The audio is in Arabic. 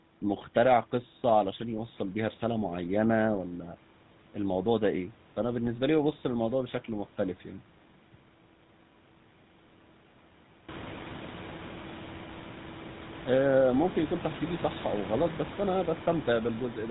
مخترع قصة علشان يوصل بيها رسالة معينة ولا الموضوع ده إيه؟ فأنا بالنسبة لي ببص للموضوع بشكل مختلف يعني آه، ممكن يكون تحليلي صح أو غلط بس أنا بستمتع بالجزء ده